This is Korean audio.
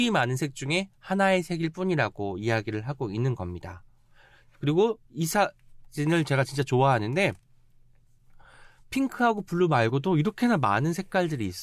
많은 색 중에 하나의 색일 뿐이라고 이야기를 하고 있는 겁니다. 그리고 이 사진을 제가 진짜 좋아하는데 핑크하고 블루 말고도 이렇게나 많은 색깔들이